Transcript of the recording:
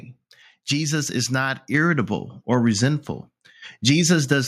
Jesus is not irritable or resentful. Jesus does